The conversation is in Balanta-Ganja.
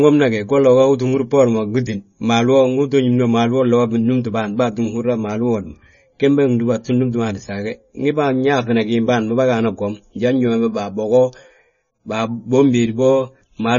womna gi, uu ttin húrna gola go bboori ma ggítini, maalu wo ndu uto ñín mo, malu wolla wo binnúmtibâan. Bâa ttin húrna maalu uwodi ma, Gembe gdúba tu nnúmtimbân gisaage. Ndi bânyaaŧina giim bâan, bâgan gwom njan yo wi baa bogo, baa bombédi bo, malu